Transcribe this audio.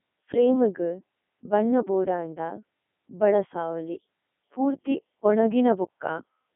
ഫ്രേമഗു ബന്ന ബൊഡാന്ന ബളസാവലി। പൂര്തി ഉണഗിന ബുക്ക